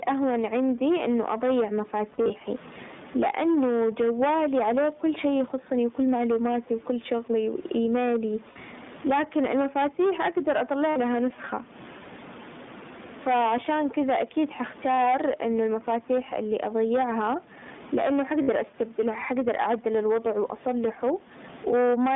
اهون عندي انه اضيع مفاتيحي، لانه جوالي عليه كل شي يخصني وكل معلوماتي وكل شغلي وايميلي، لكن المفاتيح اقدر اطلع لها نسخة، فعشان كذا اكيد حختار انه المفاتيح اللي اضيعها، لانه حقدر استبدلها، حقدر اعدل الوضع واصلحه، وما